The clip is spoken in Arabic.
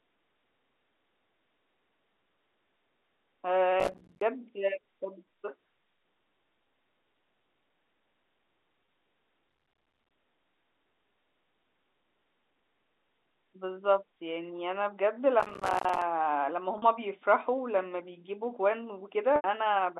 أه بجد بس- بالظبط يعني انا بجد لما لما هما بيفرحوا ولما بيجيبوا جوان وكده انا